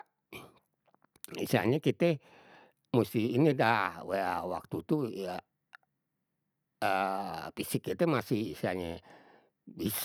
istilahnye kita, musti ini dah, waktu tu ya fisik kita masih istilahnye bisa